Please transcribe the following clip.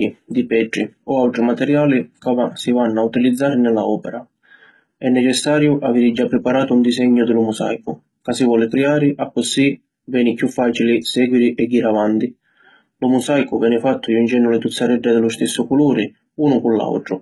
di petri o autri materiali ca si vannu a utilizzari ni la opera. È necessariu aviri già priparatu un disegnu di lu musaicu ca si voli criari accussì veni chiù facili seguiri e jiri avanti. Lu musaicu veni fattu juncennu li tuzzaredda di lu stissu culuri unu cu l’autru